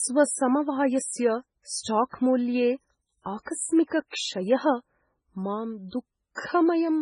स्वसमवायस्य स्टाक्मूल्ये आकस्मिकक्षयः मां दुःखमयम्